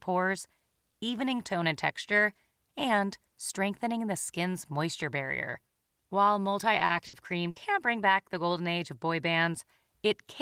pores, evening tone and texture, and strengthening the skin's moisture barrier. While multi active cream can bring back the golden age of boy bands, it